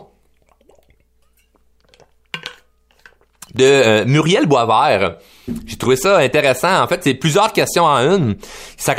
de euh, Muriel Boisvert. J'ai trouvé ça intéressant. En fait, c'est plusieurs questions en une. Ça